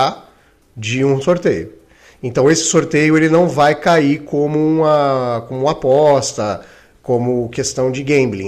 de um sorteio. Então esse sorteio ele não vai cair como uma, como uma aposta, como questão de gambling,